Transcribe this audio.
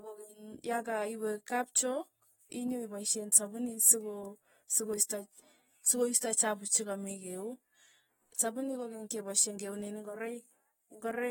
ako keny ya ka iwe kapchoo, imyo ipaishe sapuni soko soko isto soko isto chapu chakami keu, sapuni kokeny kepaishe keuni ingoroik, ingoroik